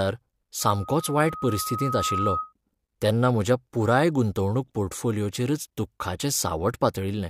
सामकोच वायट परिस्थितींत आशिल्लो, तेन्ना म्हज्या पुराय गुंतवणूक पोर्टफोलियोचेरच दुख्खाचें सावट पातळिल्लें.